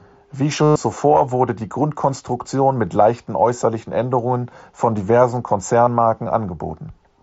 Wie schon zuvor, wurde die Grundkonstruktion mit leichten äußerlichen Änderungen von diversen Konzernmarken angeboten.